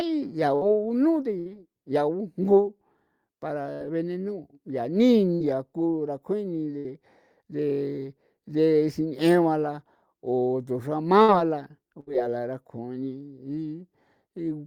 yaa u nu tie jngu ko venenu o yaa nii ko nyaa kjuiri ni de de sin'enba la kuthu xramaba la ko yaa larkjue ni